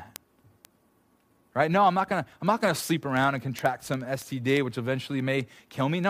that? Right? No, I'm not gonna I'm not gonna sleep around and contract some STD, which eventually may kill me. No,